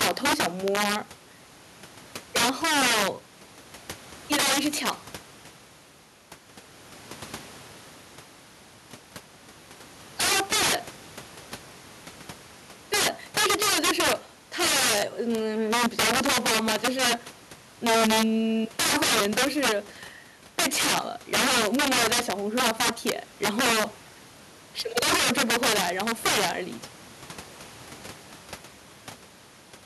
小偷小摸儿然后意大利是抢，啊，对对，但是这个就是太嗯比较乌托邦嘛，就是嗯，大部分人都是被抢了，然后默默的在小红书上发帖，然后什么东西都追不回来，然后愤然而离。